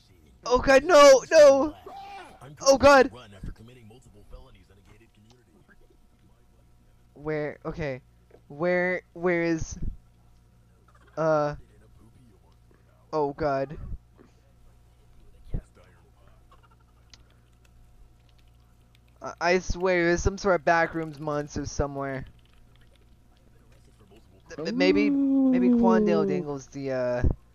oh god, no, no! Oh god! Where, okay. Where, where is, uh... Oh god. I, swear, there's some sort of backrooms monster somewhere. Th maybe, maybe Quandale Dingle's the, uh...